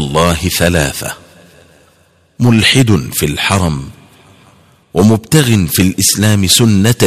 الله ثلاثة ملحد في الحرم ومبتغ في الإسلام سنة